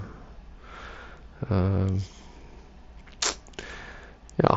Ja.